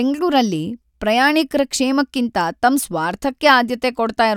ಬೆಂಗ್ಳೂರಲ್ಲಿ ಪ್ರಯಾಣಿಕ್ರ ಕ್ಷೇಮಕ್ಕಿಂತ ತಮ್ ಸ್ವಾರ್ಥಕ್ಕೇ ಆದ್ಯತೆ ಕೊಡ್ತಾ